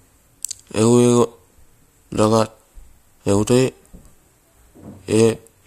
Egu ego laga,